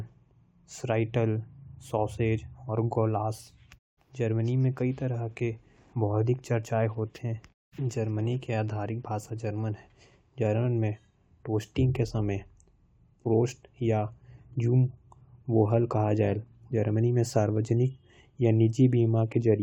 सॉसेज यदि। जर्मनी के सार्वजनिक भाषा जर्मन है। यह स्वास्थ बीमा के